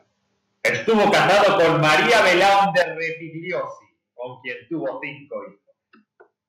Estuvo casado con María Belaúnde Rospigliosi, con quien tuvo cinco hijos.